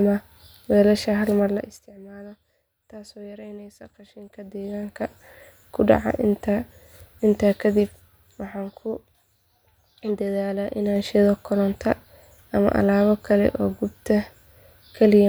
ama weelasha hal mar la isticmaalo taasoo yaraynaysa qashinka deegaanka ku dhaca intaa kadib waxaan ku dadaalaa inaan shiddo koronto ama alaabo kale oo gubta kaliya